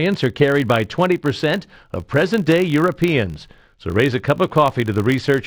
are carried by 20% of present day Europeans. So raise a cup of coffee to the researchers